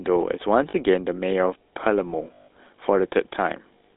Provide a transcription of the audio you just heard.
is once again the mayor of Palermo for the third time